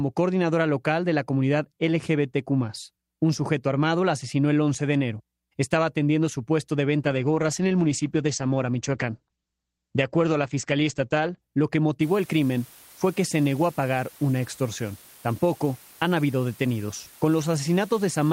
como coordinadora local de la comunidad LGBTQ. Un sujeto armado la asesinó el 11 de enero. Estaba atendiendo su puesto de venta de gorras en el municipio de Zamora, Michoacán. De acuerdo a la Fiscalía Estatal, lo que motivó el crimen fue que se negó a pagar una extorsión. Tampoco han habido detenidos. Con los asesinatos de Samantha y